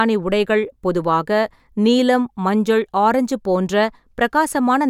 உடைகள் பொதுவாக நீலம், மஞ்சள், ஆரஞ்சு போன்ற பிரகாசமான